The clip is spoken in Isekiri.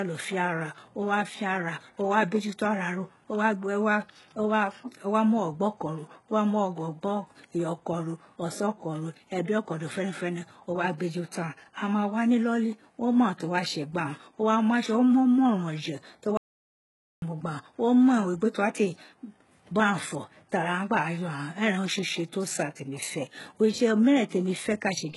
fọlọ fiara, o wa fiara, o wa befuto ara ro, o wa mogho gbo ko̱ro owa mogho gbo iro koro, osa oko no, ebi oko ro de fenefene o wa beju to aghan, aghan ma wa ni iloli o, ma urun to wo wa tse gbe aghan, o wa ma omo oronron ofo to wan mu gbe a ghan, o wea owun egbe fi o wa te baghan fo tara tara gha wa gba you agha enan re tse utse utse ti o, san temi fe on utse tse miren temi fe ka tse